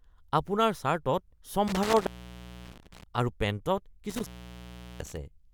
আপোনাৰ চাৰ্টত ছম্ভাৰৰ আৰু পেন্টত আছে।